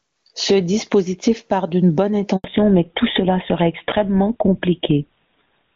Ce dispositif part d’une bonne intention, mais tout cela serait extrêmement compliqué.